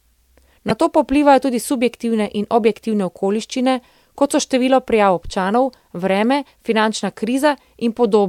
Na to pa vplivajo tudi subjektivne in objektivne okoliščine, kot so število prijav občanov, vreme, finančna kriza in podobno,